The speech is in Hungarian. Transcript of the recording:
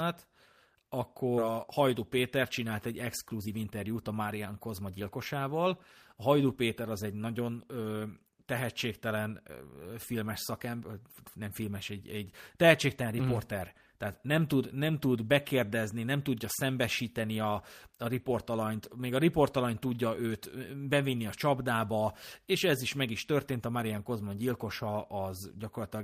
akkor, a Hajdu Péter csinált egy exkluzív interjút a Márián Kozma gyilkosával. A Hajdu Péter az egy nagyon ö, tehetségtelen ö, filmes szakember, nem filmes, egy, egy tehetségtelen hm. riporter. Mm tehát nem tud, nem tud bekérdezni, nem tudja szembesíteni a, a riportalanyt, még a riportalany tudja őt bevinni a csapdába, és ez is meg is történt, a Marian Kozman gyilkosa az gyakorlatilag